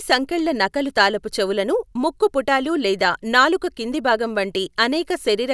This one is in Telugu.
సంకెళ్ళ నకలు తాళపు చెవులను ముక్కు పుటాలు లేదా నాలుక కింది భాగం వంటి అనేక శరీర